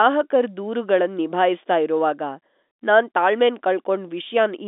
ಗ್ರಾಹಕರ್ ದೂರುಗಳನ್ ನಿಭಾಯಿಸ್ತ ಇರೋವಾಗ್ ನಾನ್ ತಾಳ್ಮೆನ್ ಕಳ್ಕೊಂಡ್ ವಿಷಯನ್